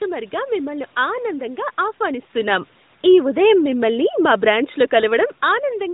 కస్టమర్గా మిమ్మల్ని ఆనందంగా ఆహ్వానిస్తున్నాం, ఈ ఉదయం మిమ్మల్ని మా బ్రాంచ్లో కలవడం ఆనందంగా